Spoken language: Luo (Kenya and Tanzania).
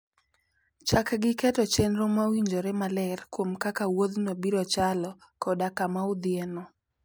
Chak gi keto chenro mawinjore maler kuom kaka wuodhno biro chalo koda kama udhiyeno.